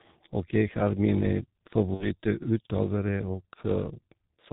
Og jeg har mine favoritt-utøvere og så.